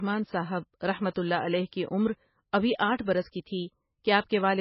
صاحب رحمۃ اللہ علیہ کی عمر ابھی آٹھ برس کی تھی کہ آپ کے